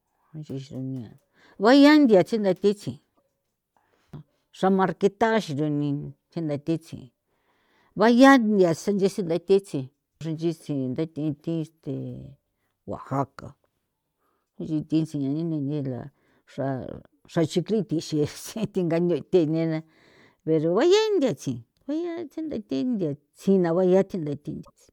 unia baya nthia tji nthia thitsi xra marquita xi ni ru ntha thi tsi baya nthia sinche sintha thitsin xinchixin ntha thi thi este oaxaca inchi thi tsia nini nchila xra xrachuthi tji'i xi thinga nchui thi nena pero guaye nthi tsi guaye tse nthe thi nthia tsi na baya tinthathi tsi.